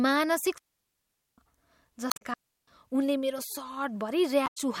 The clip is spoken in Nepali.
मानसिक उनले मेरो सर्टभरि ऱ्याल चुहाइन्।